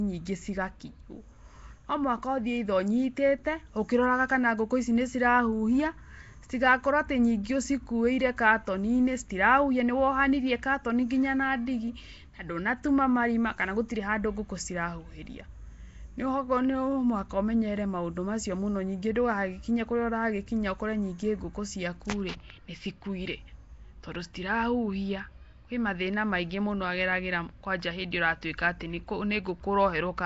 nyingĩ cigakĩigwo, nomũhaka ũthiĩ either ũnyitĩte ũkĩroraga kana ngũkũ ici nĩcĩrahuhia, citigakorwo atĩ nyingĩ ũcikũĩire katoninĩ citirahuhia, nĩwohanirie katoni nginya na ndigi, na ndũnatuma marima, kana gũtirĩ handũ ngũkũ cirahuhĩria. um oguo nomũhaka ũmenyere maũndũ macio mũno, nĩngĩ ndũgagĩkinye kũrĩa ũragĩkinya ũkore nĩngĩ ngũkũ ciaku-rĩ nĩcikuire. tondũ citirahuhia. Kwĩ mathĩna maingĩ mũno ageragĩra kwaja hĩndĩ ĩo ũratuĩka atĩ nĩ ngũkũ ũroherwo